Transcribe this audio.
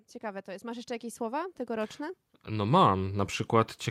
ciekawe to jest. Masz jeszcze jakieś słowa tegoroczne? No mam, na przykład